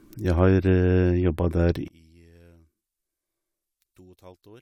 Jeg har jobba der i to og et halvt år.